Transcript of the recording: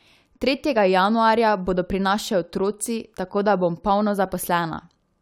Tretjega januarja bodo pri nas še otroci, tako da bom polno zaposlena.